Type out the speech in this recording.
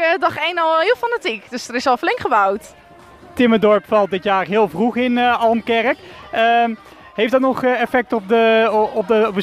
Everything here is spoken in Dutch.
eh, dag 1 al heel fanatiek. Dus er is al flink gebouwd. Timmerdorp valt dit jaar heel vroeg in eh, Almkerk. Ehm, heeft dat nog eh, effect op de, op de